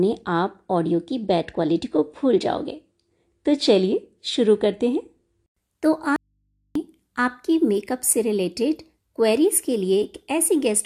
आप ऑडियो की bad quality को भूल जाओगे तो चलिए शुरू करते हैं तो आपकी मेकअप से रिलेटेड क्वेरीज के लिए एक ऐसे गेस्ट